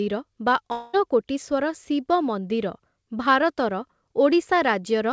ବା ଅନ୍ନକୋଟୀଶ୍ୱର ଶିବ ମନ୍ଦିର ଭାରତର ଓଡ଼ିଶା ରାଜ୍ୟର